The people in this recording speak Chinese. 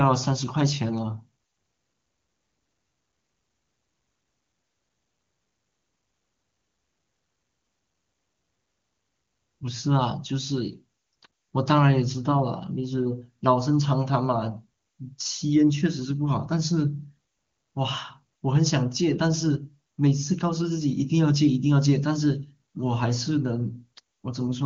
要三十块钱了。不是啊，就是我当然也知道了，就是老生常谈嘛，吸烟确实是不好，但是哇，我很想戒，但是每次告诉自己一定要戒，一定要戒，但是我还是能，我怎么说